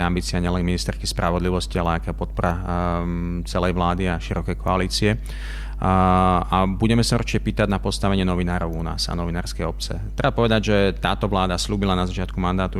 ambícia nielen ministerky spravodlivosti, ale aká podpora ehm, celej vlády a širokej koalície a budeme sa určite pýtať na postavenie novinárov u nás a novinárskej obce. Treba povedať, že táto vláda slúbila na začiatku mandátu,